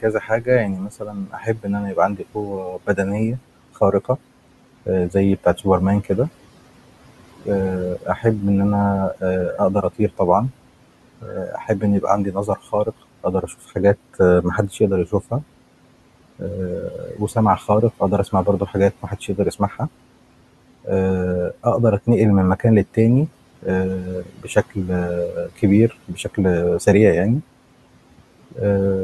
كذا حاجة يعني مثلا احب ان انا يبقى عندي قوة بدنية خارقة آه، زي بتاعة سوبرمان كده آه، احب ان انا آه، اقدر اطير طبعا آه، احب ان يبقى عندي نظر خارق اقدر اشوف حاجات آه، محدش يقدر يشوفها آه، وسمع خارق اقدر اسمع برضو حاجات محدش يقدر يسمعها آه، اقدر اتنقل من مكان للتاني آه، بشكل آه، كبير بشكل آه، سريع يعني آه،